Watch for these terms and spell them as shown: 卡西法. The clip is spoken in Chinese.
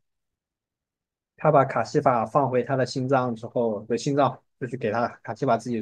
他把卡西法放回他的心脏之后，对心脏就是给他卡西法自己